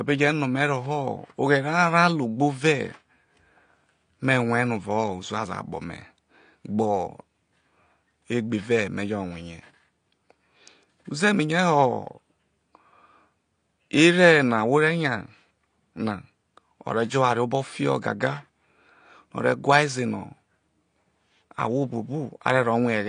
be̠ jeno̠ ome̠ roho̠ ogbe̠re̠ arao ologbo ve me rue no evao uzuazo̠ akpo̠me̠ gbe ogbe ve̠ me̠jo̠ rue̠ erie uzemevie ho̠ ere̠no̠ ahwo re̠ nya na o̠re̠ jo̠ oware obo̠ fiho gaga o̠ re̠ gwaeze no̠ ahwo buobu are ro̠ rue